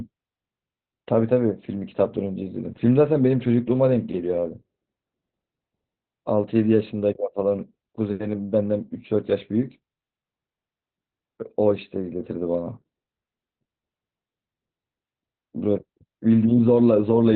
Tabii tabii filmi kitaptan önce izledim. Film zaten benim çocukluğuma denk geliyor abi. Altı yedi yaşındayken falan kuzenim benden üç dört yaş büyük. O işte izletirdi bana. Böyle bildiğin zorla zorla